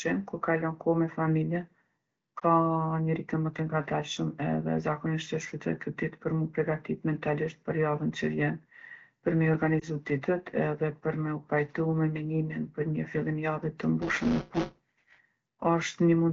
pushim ku kalon kohë me familje. Ka- a një ritëm më të ngadalshëm edhe zakonisht e shfrytzoj këtë ditë për mu pregatitë mentalisht për javën që vjen, për m'i organizu ditët edhe për me u pajtu me menimin për një fillim jave të mbushun me punë. Osht ni